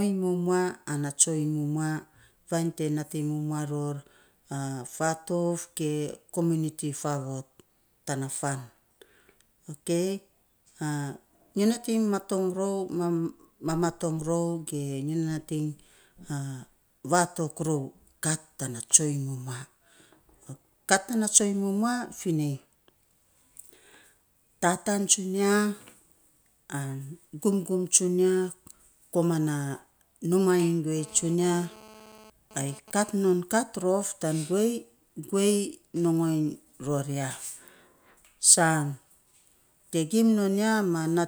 muiny mumua ana tsoiny mumua vainy te nating mumua ror fatouf ge kominiti faavot tana fan, okei nyo natving maton rou mamatang rou, ge vatok rou kat tana tsainy numaa. Kat tana tsoiny mumua finei, tataan tsunia an gumgum tsunia, koman na numaa iny guei tsunia, ai kat non kat a rof tan guei tsunia, ai kat non kat rof tan guei. Guei nongon ror ya. San te gim non ya ma